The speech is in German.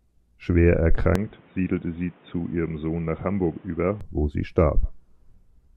Schwer erkrankt, siedelte sie zu ihrem Sohn nach Hamburg über, wo sie starb.